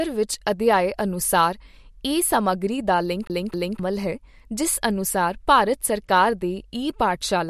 ਵਿੱਚ ਅਧਿਆਏ ਅਨੁਸਾਰ ਈ ਸਮੱਗਰੀ ਦਾ ਲਿੰਕ ਸ਼ਾਮਲ ਹੈ, ਜਿਸ ਅਨੁਸਾਰ ਭਾਰਤ ਸਰਕਾਰ ਦੇ ਈ ਪਾਠਸ਼ਾਲਾ,